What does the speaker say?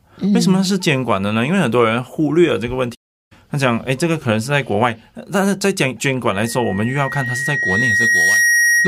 为什么是监管的呢？因为很多人忽略了这个问题。他讲：“哎，这个可能是在国外，但是在讲监管来说，我们又要看他是在国内还是国外。如